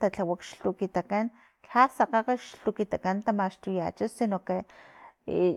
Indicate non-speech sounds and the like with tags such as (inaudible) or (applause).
talhawa ux lhtukitakan lha sakgakga xlhtukitakan tamaxtuyacha sino que (hesitation)